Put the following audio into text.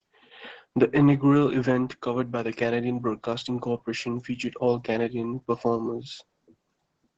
The inaugural event, covered by the Canadian Broadcasting Corporation, featured all Canadian performers.